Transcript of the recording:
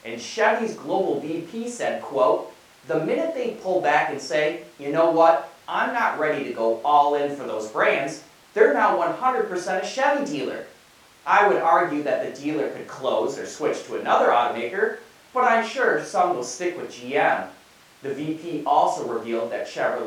And Chevy's global VP said, quote, the minute they pull back and say, you know what, I'm not ready to go all in for those brands, they're now 100% a Chevy dealer. I would argue that the dealer could close or switch to another automaker, but I'm sure some will stick with GM. The VP also revealed that Chevrolet